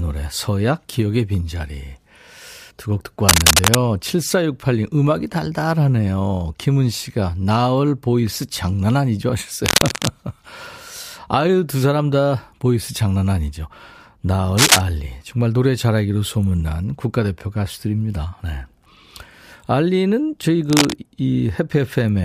노래 서약 기억의 빈자리 두 곡 듣고 왔는데요. 7468님 음악이 달달하네요. 김은 씨가 나얼 보이스 장난 아니죠 하셨어요. 아유 두 사람 다 보이스 장난 아니죠. 나얼 알리. 정말 노래 잘하기로 소문난 국가대표 가수들입니다. 네. 알리는 저희 그, 이 해피 FM에